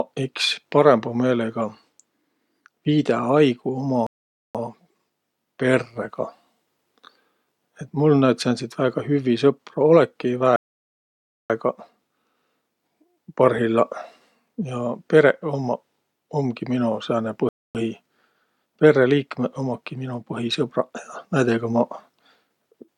iks parõmba meelega viidä aigo uma perregaq. Et mul naid sääntsit väega hüvvi sõpro olõki-i väegaq parhillaq ja pereq ummaq, umgi mino sääne põhi- perreliikmõq ummaki mino põhisõbraq ja näidega ma